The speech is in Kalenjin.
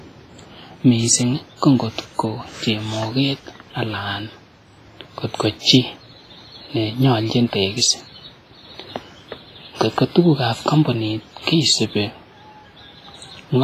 mising ko ngotko chemoket ala kotkochi nenyolchin tegis kotko tukuk ap kampunit kesupi